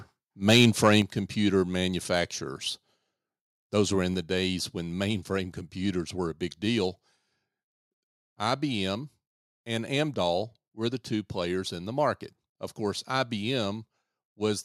mainframe computer manufacturers. Those were in the days when mainframe computers were a big deal. IBM and Amdahl were the two players in the market. Of course, IBM was